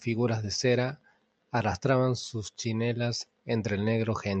figuras de cera, arrastraban sus chinelas entre el negro